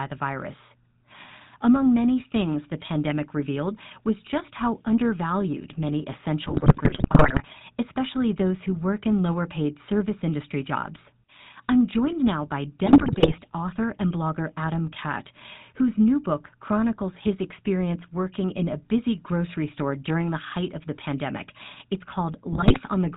the virus. Among many things the pandemic revealed was just how undervalued many essential workers are, especially those who work in lower paid service industry jobs. I'm joined now by Denver based author and blogger Adam Katt, whose new book chronicles his experience working in a busy grocery store during the height of the pandemic. It's called Life on the